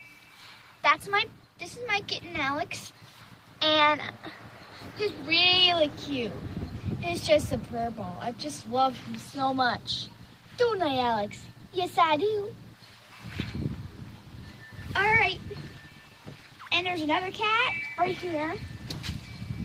That's my this is my kitten Alex, and he's really cute. He's just a purple. I just love him so much. Don't I, Alex? Yes, I do. All right. And there's another cat right here.